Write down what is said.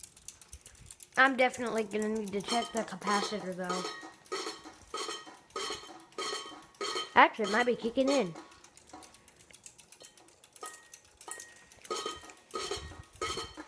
I'm definitely gonna need to check the capacitor though. Actually, might be kicking in.